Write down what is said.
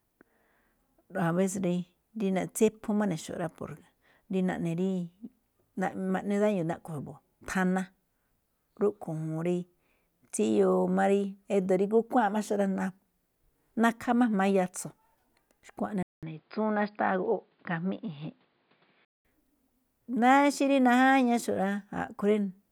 abése̱ rí tsíphó máne̱xo̱ꞌ rá, porke rí naꞌne rí, naꞌne ma̱ꞌne daño naꞌpho̱ xa̱bo̱ thana. Rúꞌkhue̱n juun rí tsíyoo má rí, ído̱ rí gúkuáanꞌ máꞌ xo̱ꞌ rá, nakhaa máꞌ jma̱á yastso̱, xkuaꞌnii na̱ne̱ ikhúúnꞌ ná xtáá goꞌwóꞌ gajmí. Náá xí rí najáñaxo̱ꞌ rá, a̱ꞌkhue̱n